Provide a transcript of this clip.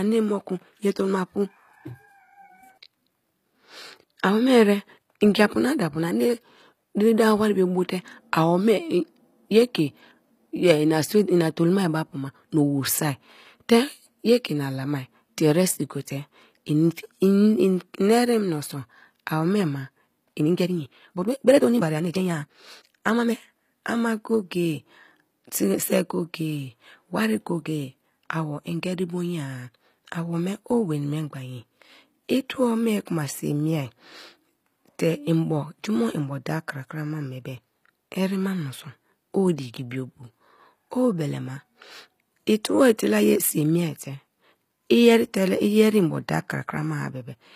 ani mokia yetolomapu awome ere ngiapu na daapu na ani diri dawo wari me bote awome yeke ina tolomabe apu mana owu sote ye keinala mai tie eresi gote ini erem menso awome ma ini ngeri ye gote ini erem meso awome ma ini ngeri ye but gberi gberite o ninic bari ye aric jen ye ama me ama go-go ye se go-go-e wari go- go-e wari go- go e ewo ngeri bo nye a, awo me o weni mengba ye. l tuo me kuma sii miete jubo juma mbo diaa kra krakrama bebe erema menso o dikibiobu, obelema itue etela yesii mie te iyeri tele iyeri mbo daa krakra ma-a bebe